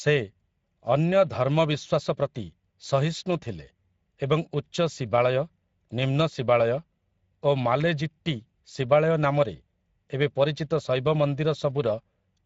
ସେ, ଅନ୍ୟ ଧର୍ମବିଶ୍ୱାସ ପ୍ରତି ସହିଷ୍ଣୁ ଥିଲେ ଏବଂ ଉଚ୍ଚ ଶିବାଳୟ, ନିମ୍ନ ଶିବାଳୟ ଓ ମାଲେଜିଟ୍ଟି ଶିବାଳୟ ନାମରେ ଏବେ ପରିଚିତ ଶୈବ ମନ୍ଦିର ସବୁର